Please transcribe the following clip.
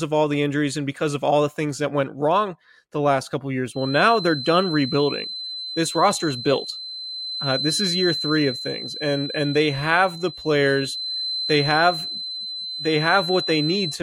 of all the injuries and because of all the things that went wrong the last couple years. Well, now they're done rebuilding. This roster is built. Uh, this is year three of things, and and they have the players, they have they have what they need to